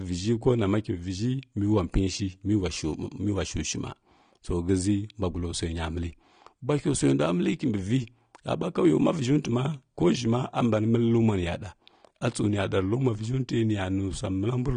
viʒə ko nama kibə viʒə miwa pinyəshə miwa shuavi miwa shushə mə so shʒə bwagula sua nya mələ bwahə suə ndwa mələ kibə və gaɓa kaluaiuma cəʒhəuntə ma ko ʒhəma a banə məlluma niya ɗa a tsu niya ɗa rə luma vi əntui niya nusula mələ buirə